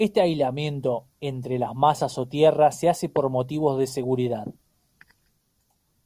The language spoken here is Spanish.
Este aislamiento entre las masas o tierra se hace por motivos de seguridad.